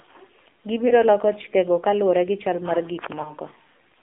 Gibiro loko chikego kaluwore gi chal mar gikmoko